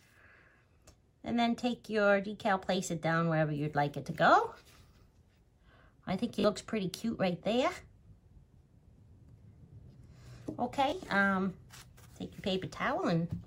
And then take your decal, place it down wherever you'd like it to go. I think he looks pretty cute right there. Okay, um, take your paper towel and